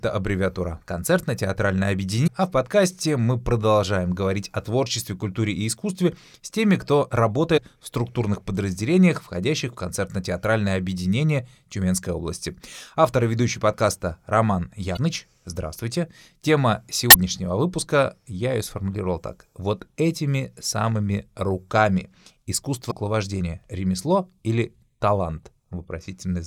это аббревиатура «Концертно-театральное объединение», а в подкасте мы продолжаем говорить о творчестве, культуре и искусстве с теми, кто работает в структурных подразделениях, входящих в концертно-театральное объединение Тюменской области. Автор и ведущий подкаста Роман Явныч. Здравствуйте. Тема сегодняшнего выпуска я ее сформулировал так. Вот этими самыми руками искусство кукловождения, ремесло или талант? Вопросительный